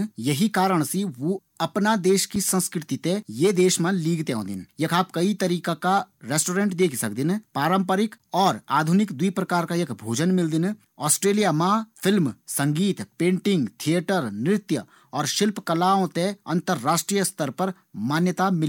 येही कारण सी वू अपना देश की संस्कृति थें ये देश मा लीक थें ओंदीन। यख आप कई तरह का रेस्टोरेंट देख सकदिन। पारम्परिक और आधुनिक दुइ प्रकार का भोजन यख मिलदीन। ओस्ट्रेलिया मा फ़िल्म, संगीत, पेंटिंग, थिएटर, नृत्य और शिल्प कलाओं थें अंतराष्ट्रीय स्तर पर मान्यता